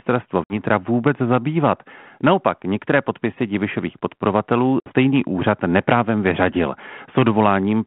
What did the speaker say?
ministerstvo vnitra vůbec zabývat. Naopak některé podpisy Divišových podporovatelů stejný úřad neprávem vyřadil. S odvoláním